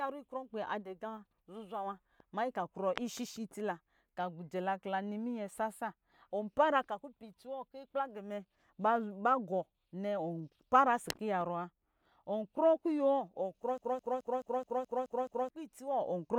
ikrɔnkpi adɔ aga zuzwa iva manyi kɔ akrɔ ishishe itsila kɔ ajɛla kɔ la nɔ muny ɛ sasa ɔnfara ka kupi itsi wɔ kɔ kpaglɛ mɛ pa pa gɔ nɛ ɔpara ɔsɔ kiya rɔ wa ɔnkrɔ kuyo wɔ ɔnkrɔ lukpɛ itsi wɔ ɔn krɔ